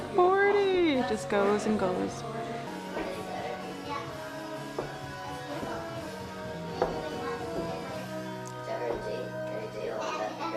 40! Just goes and goes.